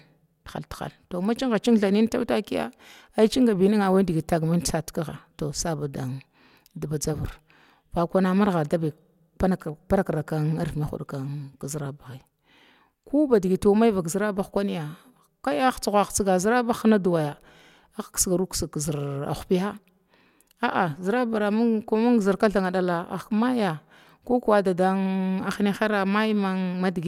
tihal bhal ma cinga cig thanin jakiya cinbinina waya diki tag mina tikiga to saba badzava vakuna marga dabi parakka ərvid mahud ki zərni kuba digit wa may vak zərabag kunya zərabag hinga diwaya a khigzigaru khiziga bi ahpiya zərabara ko min zər kathanga dala ko kuma daada hinahara may madginya